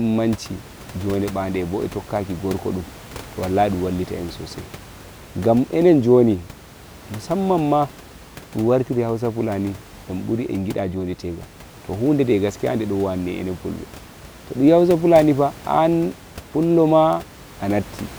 mahimmanci njode nbale bo e tokkaki gorko dum to wallahi dum wallitai en so sai ngam enen njoni musamman ma dum wartiri hausa fulani en mburi en gida njode tegal to hunde de gaskiya nde don wanni'en enen fulbe to dum wi hausa fulani fa an fullo ma a natti